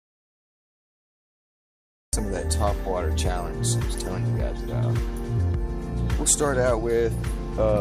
some of that top water challenge I was telling you guys about. We'll start out with